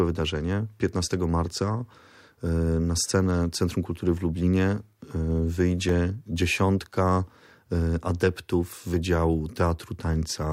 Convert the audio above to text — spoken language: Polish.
wydarzenie. 15 marca y, na scenę Centrum Kultury w Lublinie y, wyjdzie dziesiątka y, adeptów Wydziału Teatru Tańca